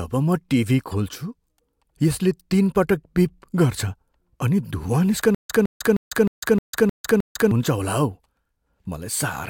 म टिभी खोल्छु, यसले तिनपटक बिप गर्छ अनि धुवाँ निस्कन हुन्छ होला हौ। मलाई साह्रै